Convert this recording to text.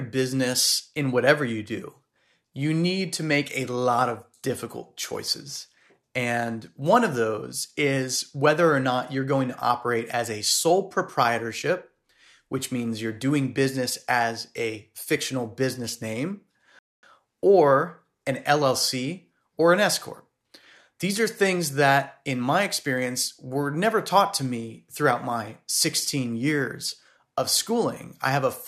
business in whatever you do, you need to make a lot of difficult choices. And one of those is whether or not you're going to operate as a sole proprietorship, which means you're doing business as a fictional business name, or an LLC or an S Corp. These are things that, in my experience, were never taught to me throughout my 16 years of schooling. I have a four